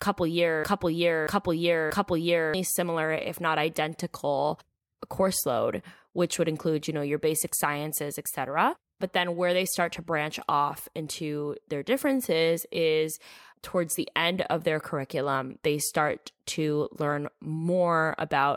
similar, if not identical, course load, which would include, you know, your basic sciences, etc. But then where they start to branch off into their differences is towards the end of their curriculum, they start to learn more about